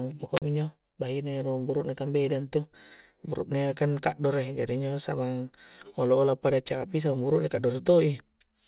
pakua minjo', bahine rong buru'ne kan beda intu' bure'ne ya kan kaddoroki jadi injo na samang' olo-olo pada capi' sama umuru'na kaddoro' to'i